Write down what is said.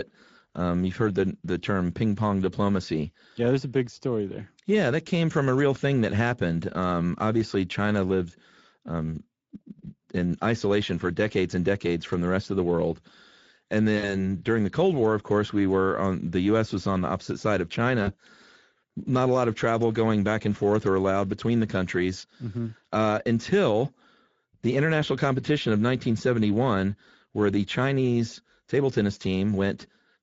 um, you've heard the the term ping pong diplomacy. Yeah, there's a big story there. Yeah, that came from a real thing that happened. Um, obviously, China lived um, in isolation for decades and decades from the rest of the world. And then during the Cold War, of course, we were on the U.S. was on the opposite side of China. Not a lot of travel going back and forth or allowed between the countries mm-hmm. uh, until the international competition of 1971, where the Chinese table tennis team went